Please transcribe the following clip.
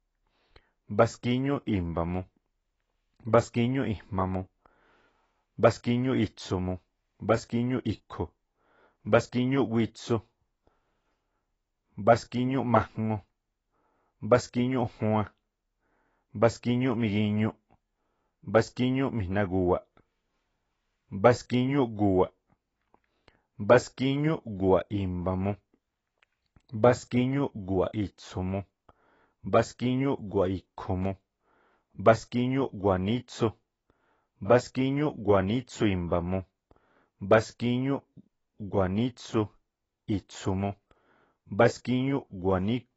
mbáskíñúꞌ i̱mbamu, mbáskíñúꞌ i̱jma̱mu, mbáskíñúꞌ i̱tsu̱mu, mbáskiñúꞌ i̱khu̱, mbáskíñúꞌ witsu, mbáskíñúꞌ majŋu, mbáskíñúꞌ juan, mbáskíñúꞌ migiñuꞌ, mbáskíñúꞌ mijna guwa̱ꞌ, mbáskíñúꞌ gu̱wa̱ꞌ, mbáskíñúꞌ gu̱wa̱ꞌ i̱mba̱mu, mbáskíñúꞌ gu̱wa̱ꞌ i̱tsu̱mu, mbáskíñúꞌ gu̱wa̱ꞌ i̱khu̱mu, mbáskíñúꞌ gu̱wa̱ꞌ nítsu, mbáskíñúꞌ gu̱wa̱ꞌ nítsu i̱mba̱mu, mbáskíñúꞌ gu̱wa̱ꞌ nítsu itsu̱mu, mbáskíñúꞌ gu̱wa̱ꞌ níkhu,